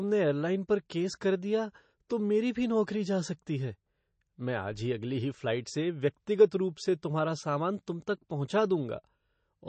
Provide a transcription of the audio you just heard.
तुमने एयरलाइन पर केस कर दिया, तो मेरी भी नौकरी जा सकती है। मैं आज ही अगली ही फ़्लाइट से व्यक्तिगत रूप से तुम्हारा सामान तुम तक पहुँचा दूंगा